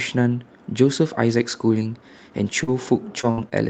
Krishnan Joseph Isaac Schooling and Choe Fook Cheong Alan